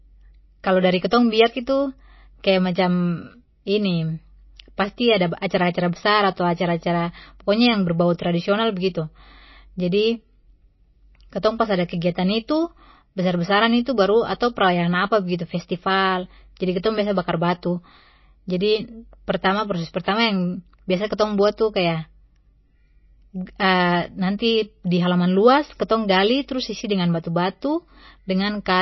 kalo dari kitong biak itu kaya macam ini pasti ada acara acara besar ato acara acara pokokonya yang berbau tradisional begitu, jadi kitong pas ada kegiatan itu besar besaran itu baru ato perayaan apa begitu festival jadi kitong biasa bakar batu jadi pertama proses pertama yang biasa kitong buat tu kaya nanti di halaman luas kitong gali trus nanti isi dengan batu batu dengan